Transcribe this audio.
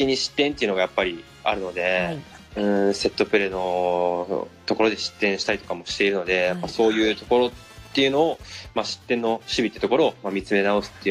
けに失点っていうのがやっぱりあるので、はいうんセットプレーのところで失点したりとかもしているので、はい、そういうところっていうのを、まあ、失点の守備ってところを、まあ、見つめ直すってい